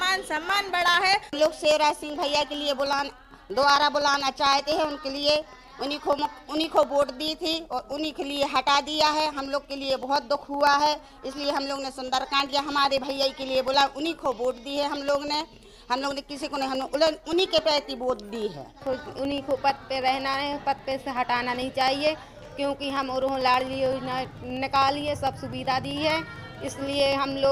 मान सम्मान बढ़ा है लोग शिवराज सिंह भैया के लिए बुला दोबारा बुलाना चाहते हैं उनके लिए उन्हीं को उन्हीं को वोट दी थी और उन्हीं के लिए हटा दिया है हम लोग के लिए बहुत दुख हुआ है इसलिए हम लोग ने सुंदरकांड या हमारे भैया के लिए बोला उन्हीं को वोट दी है हम लोग ने हम लोग ने किसी को नहीं हमने उन्हीं के प्रति वोट दी है उन्हीं को पद पे रहना है पद पे से हटाना नहीं चाहिए क्योंकि हम और लाडली योजना निकाली है सब सुविधा दी है इसलिए हम